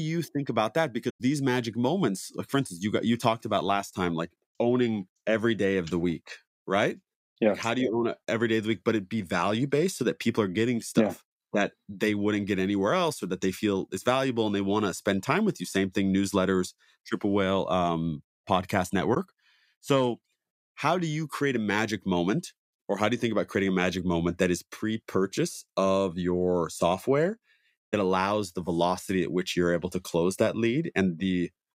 you think about that? Because these magic moments, like for instance, you got you talked about last time, like owning every day of the week, right? Yeah. Like how do you own every day of the week, but it be value based so that people are getting stuff that they wouldn't get anywhere else or that they feel is valuable and they want to spend time with you. Same thing, newsletters, Triple Whale um, podcast network. So, how do you create a magic moment or how do you think about creating a magic moment that is pre purchase of your software that allows the velocity at which you're able to close that lead and the,